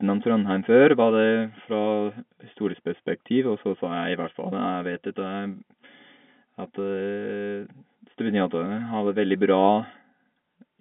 vet at at studentene har det veldig bra